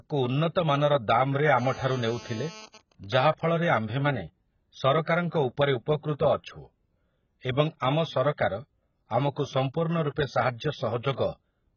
ଏହାକୁ ଉନ୍ନତମାନର ଦାମ୍‌ରେ ଆମଠାରୁ ନେଉଥିଲେ ଯାହାଫଳରେ ଆମ୍ଭେମାନେ ସରକାରଙ୍କ ଉପରେ ଉପକୃତ ଅଛୁ ଏବଂ ଆମ ସରକାର ଆମକୁ ସମ୍ପୂର୍ଣ୍ଣ ରୂପେ ସାହାଯ୍ୟ ସହଯୋଗ